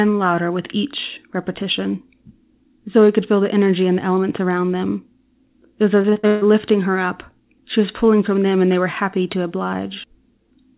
and louder with each repetition. Zoe could feel the energy and the elements around them. It was as if they were lifting her up. She was pulling from them, and they were happy to oblige.